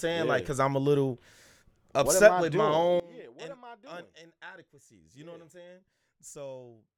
saying? Yeah. Like because I'm a little upset with doing? my own yeah. What in, am I doing? Un- inadequacies. You know what I'm saying? So